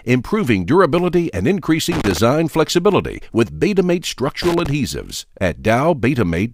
Improving durability and increasing design flexibility with Betamate structural adhesives at dowbetamate.com.